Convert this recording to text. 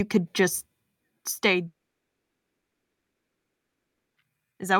could just stay Is that